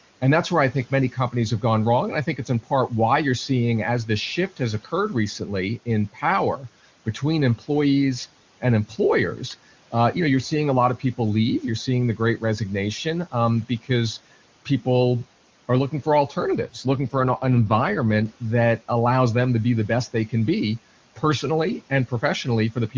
And that's where I think many companies have gone wrong. And I think it's in part why you're seeing as this shift has occurred recently in power between employees and employers, uh, you know, you're seeing a lot of people leave. You're seeing the great resignation um, because people are looking for alternatives, looking for an, an, environment that allows them to be the best they can be personally and professionally for the